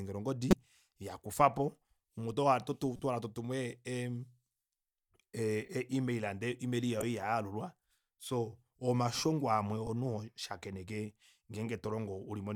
ongodi iha kufapo umwe otuuhala totumu ee email ndee o email iha yaalulwa soo o omashongo amwe omunhu hoshakeneke ngenge tolongo uli